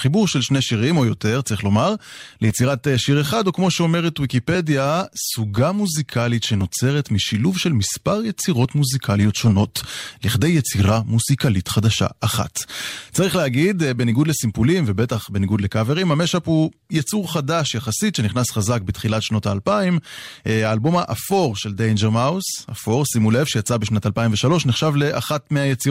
חיבור של שני שירים או יותר, צריך לומר, ליצירת אה, שיר אחד, או כמו שאומרת ויקיפדיה, סוגה מוזיקלית שנוצרת משילוב של מספר יצירות מוזיקליות שונות, לכדי יצירה מוזיקלית חדשה אחת. צריך להגיד, אה, בניגוד בניגוד לסימפולים ובטח בניגוד לקאברים, המשאפ הוא יצור חדש יחסית שנכנס חזק בתחילת שנות האלפיים. אה, האלבום האפור של דיינג'ר מאוס, אפור, שימו לב, שיצא בשנת 2003, נחשב לאחת מהיצירות